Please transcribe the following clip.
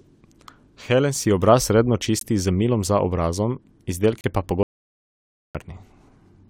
Helen si obraz redno čisti z milom za obrazom, izdelke pa pogosto lekarni.